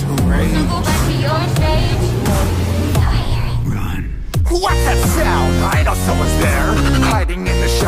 to rage Run What's that sound? I know someone's there Hiding in the